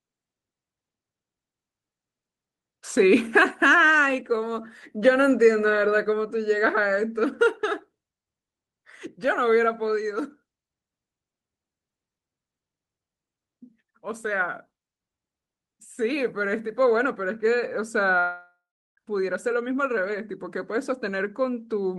Sí. Ay, cómo. Yo no entiendo, de ¿verdad? ¿Cómo tú llegas a esto? Yo no hubiera podido. O sea, sí, pero es tipo, bueno, pero es que, o sea, pudiera ser lo mismo al revés, tipo, ¿qué puedes sostener con tu